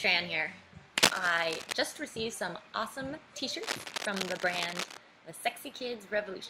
Tran here. I just received some awesome t-shirts from the brand The Sexy Kids Revolution,